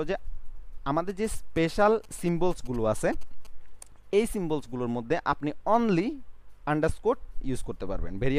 যে আমাদের যে স্পেশাল সিম্বলসগুলো আছে এই সিম্বলসগুলোর মধ্যে আপনি অনলি আন্ডারস্কোট ইউজ করতে পারবেন